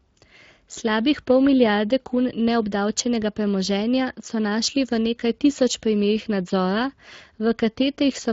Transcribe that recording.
Slabih pol milijarde kun neobdavčenega premoženja so našli v nekaj tisoč primerih nadzora, v katetrih so